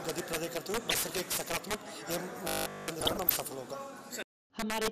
को गति प्रदाय करते हुए बस्तर के एक सकारात्मक एवं नया पहचान दिलाने में हम सफल होगा हमारे